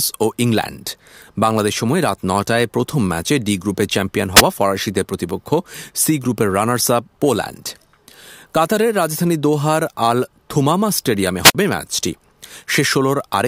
ও England Bangladesh সময় রাত নটায় প্রথম ম্যাচে ডি গ্রুপে চ্যাম্পিয়ন হওয়া ফরাসিদের প্রতিপক্ষ সি গ্রুপের রানার্স আপ পোল্যান্ড কাতারের রাজধানী দোহার আল থুমামা স্টেডিয়ামে হবে ম্যাচটি শেষ ষোলোর আরেক